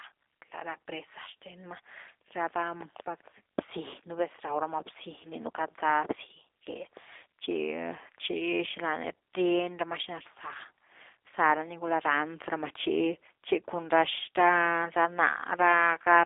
la-lá ra presas xthen ma, ra path bziñ, nú vez raw rama bziny rninu canzá bziny gel chí–chi xila ni rien rama xina rza-rza rani gula ran rama tchi-tchi cun ra náa, ra